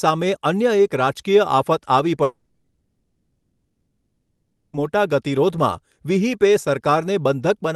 સામે અન્ય એક રાજકીય આફત આવી મોટા ગતિરોધમાં વિહિપે સરકારને બંધક